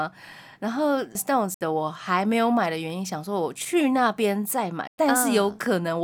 然后 stones 的我还没有买的原因，想说我去那边再买，但是有可能